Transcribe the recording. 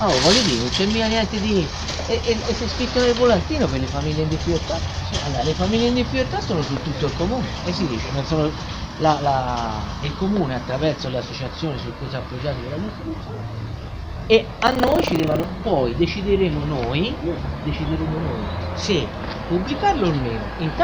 oh, voglio dire, non c'è mica niente di... E, e, e se scritto nel volantino per le famiglie in difficoltà, cioè, allora, le famiglie in difficoltà sono su tutto il comune, e eh, si dice, non sono la, la, il comune attraverso le associazioni su cui si è appoggiato per la Costituzione e a noi ci devono poi decideremo noi, decideremo noi se pubblicarlo o meno intanto